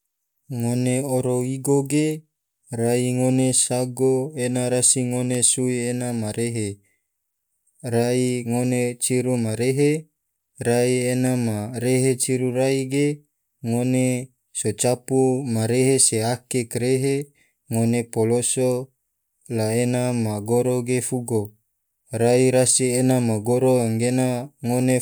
Ngone oro igo ge rai ngone sago ena rasi ngone sui ena ma rehe rai ngone ciru marehe rai ena ma rehe ciru rai ge ngone so capu marehe se ake krehe ngone poloso la ena ma goro ge fugo rai rasi ena ma goro anggena ngone